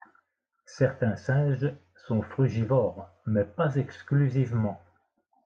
Certains singes sont frugivores, mais pas exclusivement.